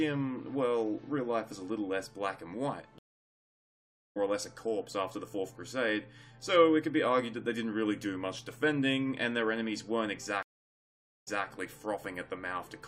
Byzantium, well, real life is a little less black and white. or less a corpse after the Fourth Crusade, so it could be argued that they didn't really do much defending, and their enemies weren't exactly frothing at the mouth to